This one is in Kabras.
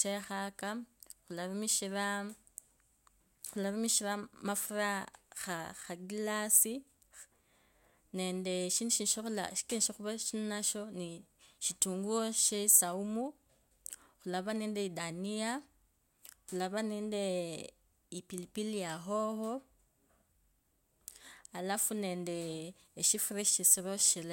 𝖺𝗌𝗁𝗂𝖿𝗎𝗋𝗂𝖺 𝗌𝗁𝗂𝗌𝗂𝗋𝗈 𝗌𝗁𝗂𝗋𝖾𝗄𝗁𝖺𝗇𝗂.